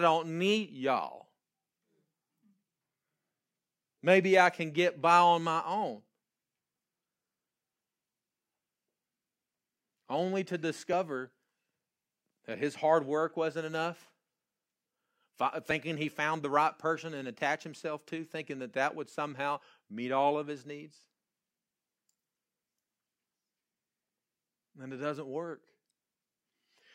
don't need y'all. Maybe I can get by on my own. Only to discover that his hard work wasn't enough, thinking he found the right person and attach himself to, thinking that that would somehow meet all of his needs. And it doesn't work.